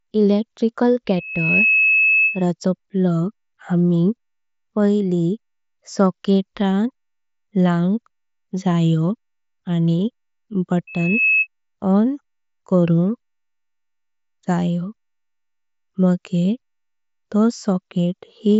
इलेक्ट्रिकल केतली राचो प्लग आमी पयली सॉकेट लायलो। आनी बटण ऑन केलॊ की मर तॊ सॉकेट हीट